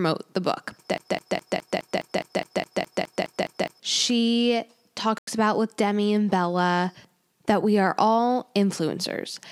promote the book that she talks about with Demi and Bella that we are all influencers.